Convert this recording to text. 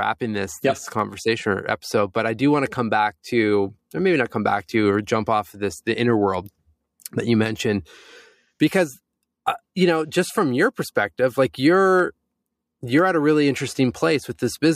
wrapping this yep. this conversation or episode, but I do want to come back to, or maybe not come back to, or jump off of this the inner world that you mentioned, because uh, you know, just from your perspective, like you're you're at a really interesting place with this